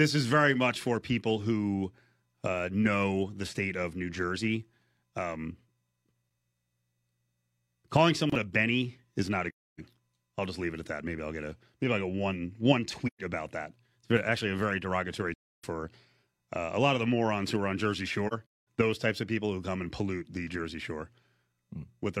this is very much for people who uh, know the state of New Jersey. Um, calling someone a Benny is not a thing. I'll just leave it at that. Maybe I'll get a maybe i get one one tweet about that. It's actually a very derogatory for uh, a lot of the morons who are on Jersey Shore. Those types of people who come and pollute the Jersey Shore with their